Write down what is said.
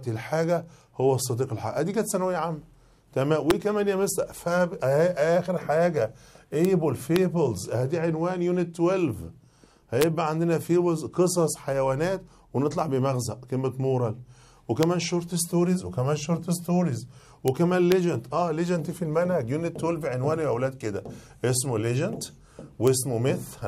الحاجة هو الصديق الحقيقي دي جت ثانوية عامة تمام وكمان يا مستر اخر حاجه ايبل فيبلز ادي عنوان يونت 12 هيبقى عندنا فيبلز قصص حيوانات ونطلع بمغزى كلمه مورال وكمان شورت ستوريز وكمان شورت ستوريز وكمان ليجند اه ليجند في المنهج يونت 12 عنوانه يا اولاد كده اسمه ليجند واسمه ميث